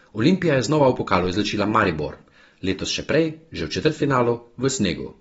Olimpija je znova v pokalu izločila Maribor, letos še prej, že v četrtfinalu, v snegu.